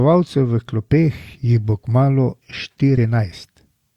obiskovalcev v klopeh jih bo kmalu štirinajst.